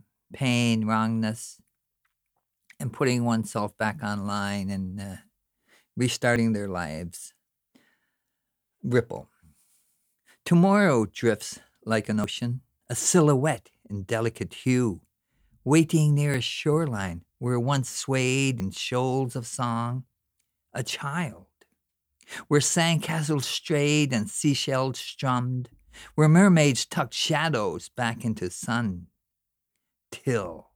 pain, wrongness, and putting oneself back online and uh, restarting their lives. Ripple. Tomorrow drifts like an ocean, a silhouette in delicate hue, waiting near a shoreline where once swayed in shoals of song a child. Where sandcastles strayed and seashells strummed, where mermaids tucked shadows back into sun, till